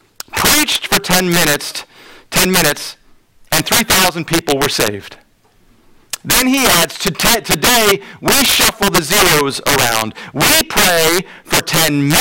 preached for 10 minutes, 10 minutes, and 3,000 people were saved. Then he adds, Today we shuffle the zeros around. We pray for 10